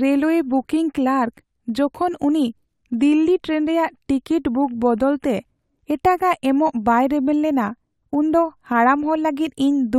railway booking clerk ᱡᱚᱠᱷᱚᱱ ᱩᱱᱤ Delhi train ᱨᱮᱭᱟᱜ ᱴᱤᱠᱤᱴ ᱵᱩᱠ ᱵᱚᱫᱚᱞᱛᱮ ᱮᱴᱟᱜᱟᱜ ᱮᱢᱚᱜ ᱵᱟᱭ ᱨᱮᱵᱮᱱ ᱞᱮᱱᱟ ᱩᱱᱫᱚ ᱦᱟᱲᱟᱢ ᱦᱚᱲ ᱞᱟᱹᱜᱤᱫ ᱤᱧ